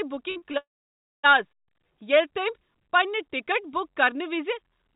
booking ناراض ییٚلہ تٔمۍ پنٛنہِ ٹکٹ بٖک کرنہٕ وز